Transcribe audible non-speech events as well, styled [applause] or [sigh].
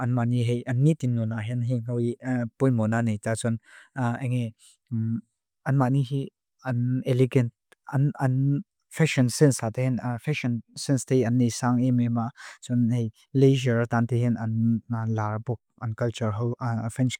ang mani hi, ang niti nuna hi, ang hoi boi mona ni ta. Tsuna ang mani hi, ang elegant, ang [hesitation] fashion sense la day. Fashion sense day a ni sang emema. Tsuna hi leisure dan day ang lar bok, ang culture ho, a French